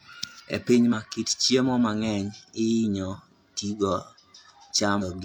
E piny kit chiemo mang'eny ihinyo tigo gi cham